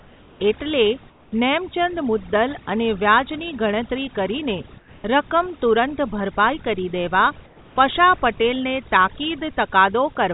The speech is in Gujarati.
એટલે નેમચંદ મુદ્દલ અને વ્યાજની ગણતરી કરીને, રકમ તુરંત ભરપાઈ કરી દેવા, પશા પટેલને તાકીદ તકાદો